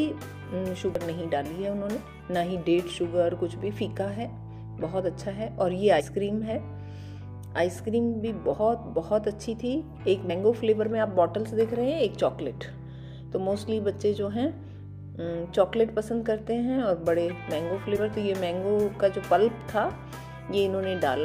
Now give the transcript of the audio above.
भी शुगर नहीं डाली है उन्होंने ना ही डेट शुगर कुछ भी फीका है बहुत अच्छा है और ये आइसक्रीम है आइसक्रीम भी बहुत बहुत अच्छी थी एक मैंगो फ्लेवर में आप बॉटल्स देख रहे हैं एक चॉकलेट तो मोस्टली बच्चे जो हैं चॉकलेट पसंद करते हैं और बड़े मैंगो फ्लेवर तो ये मैंगो का जो पल्प था ये इन्होंने डाला